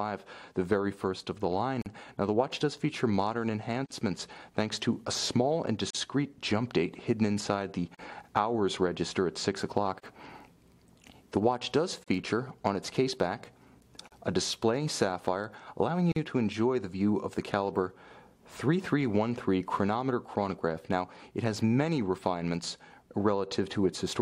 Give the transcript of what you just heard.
the very first of the line. Now the watch does feature modern enhancements thanks to a small and discreet jump date hidden inside the hours register at 6 o'clock. The watch does feature, on its caseback, a display sapphire, allowing you to enjoy the view of the caliber 3313 chronometer chronograph. Now, it has many refinements relative to its